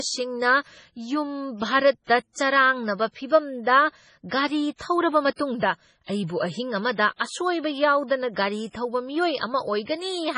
ꯌꯨꯝ ꯚꯥꯔꯠꯇ ꯆꯔꯥꯡꯅꯕ ꯐꯤꯚꯝꯗ ꯒꯥꯔꯤ ꯊꯧꯔꯕ ꯃꯇꯨꯡꯗ ꯑꯩꯕꯨ ꯑꯍꯤꯡ ꯑꯃꯗ ꯑꯁꯣꯏꯕ ꯌꯥꯎꯗꯅ ꯒꯥꯔꯤ ꯊꯧꯕ ꯃꯤꯑꯣꯏ ꯑꯃ ꯑꯣꯏꯒꯅꯤ